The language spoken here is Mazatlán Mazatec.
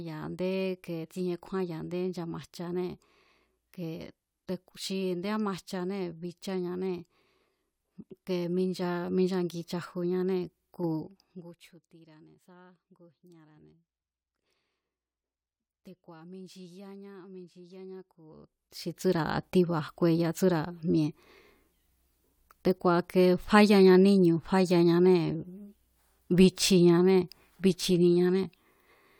ya̱a a̱nde ke tsjienkjúan ya̱a a̱ndé nchamajchanée̱ ke xi a̱nde ámajchanée̱ bicháñanée̱ ke mincha minchangi chajuñanée̱ ku̱ ngu chju̱ti̱ra̱ne̱ sá ngu jña̱ra̱ne̱, te̱ku̱a̱ minchiyáña, minchiyáñá ku̱ xi tsúra̱ ti̱ba̱ jkueya tsúra̱ mi̱e̱, te̱ku̱a̱ ke fáyaña ní'ñu̱ fayañanée̱, bichiñanée̱, bichiñanée̱.